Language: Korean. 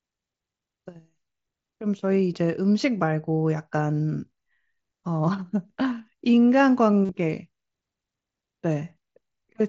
네. 그럼 저희 이제 음식 말고 약간 어, 인간관계. 네. 그